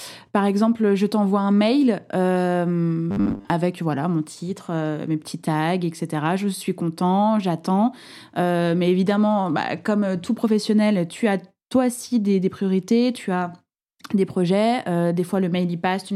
par exemple, je t'envoie un mail euh, avec voilà mon titre, euh, mes petits tags, etc. Je suis content, j'attends. Euh, mais évidemment, bah, comme tout professionnel, tu as toi aussi des, priorités, tu as des projets. des fois, le mail y passe, tu